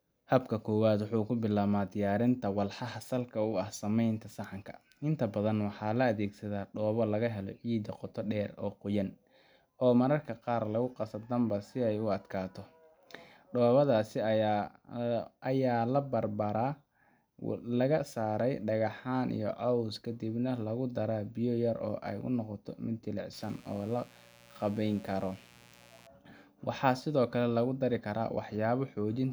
Habka koowaad wuxuu ku bilaabmaa diyaarinta walxaha salka u ah samaynta saxanka. Inta badan waxaa la adeegsadaa dhoobo laga helo ciidda qoto dheer ee qoyan, oo mararka qaar lagu qasa dambas si ay u adkaato. Dhoobadaas ayaa la baar-baaray, laga saaray dhagaxaan iyo caws, kadibna lagu daraa biyo yar si ay u noqoto mid jilicsan oo la qaabayn karo. Waxaa sidoo kale lagu dari karaa waxyaabo xoojinaya